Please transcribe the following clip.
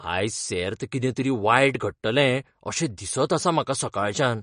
आयज सेर्त कितें तरी वायट घडटलें अशें दिसत आसा म्हाका सकाळच्यान.